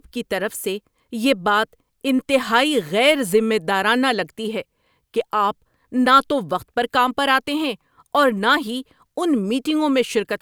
کی طرف سے یہ بات انتہائی غیر ذمہ دارانہ لگتی ہے کہ آپ نہ تو وقت پر کام پر آتے ہیں اور نہ ہی ان میٹنگوں میں شرکت